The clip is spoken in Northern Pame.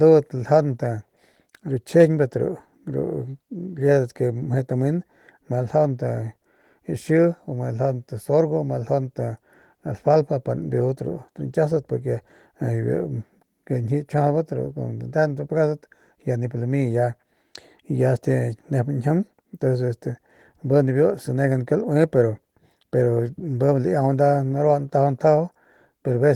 ndudat ljanbat ru chjijiñbat ru ru liedat ke mje tamen ma ljaunt xi ma ljaunt sorgo ma ljaunt alfalfa pa nbiudat ru rañkiasast porque ru kañjiuy kjiajadbat donde ndejenat ru nkiasast nip lami ya nep ñjiaung binibiu sanegan ke laue pero bi laiau nda narua ntajau ntjajau pero aveces